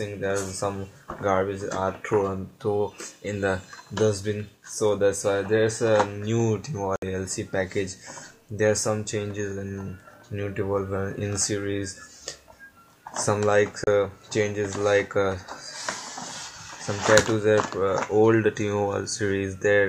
There is some garbage are thrown throw in the dustbin, so that's why there's a new Timo Boll ALC package there are some changes in new development in series some like uh, changes like uh, some tattoos of uh, old TOL series there